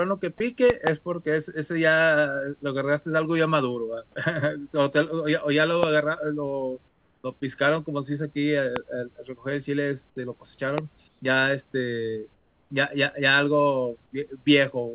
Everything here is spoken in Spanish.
que pique, es porque es, ese ya lo agarraste de algo ya maduro, ¿va? o, te- o ya, o ya lo, agarra- lo, lo piscaron, como se dice aquí, al, al- al recoger el chile, este, lo cosecharon, ya este, ya, ya, ya algo vie- viejo,